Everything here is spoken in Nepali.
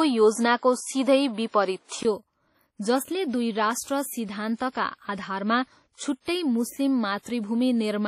योजनाको सिधै विपरीत थियो, जसले दुई राष्ट्र सिद्धान्तका आधारमा छुट्टै मुस्लिम मातृभूमि